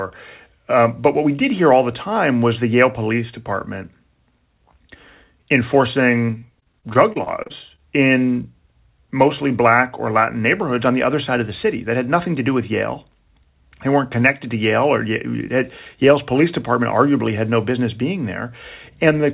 um, but what we did hear all the time was the Yale Police Department enforcing drug laws in mostly black or Latin neighborhoods on the other side of the city that had nothing to do with Yale. They weren't connected to Yale, or Yale's police department arguably had no business being there. And the